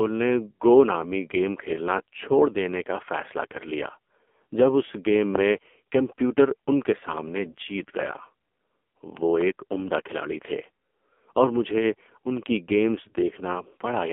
نے "گو" نامی گیم کھیلنا چھوڑ دینے کا فیصلہ کر لیا جب اس گیم میں کمپیوٹر ان کے سامنے جیت گیا۔ وہ ایک عمدہ کھلاڑی تھے اور مجھے ان کی گیمز دیکھنا بڑا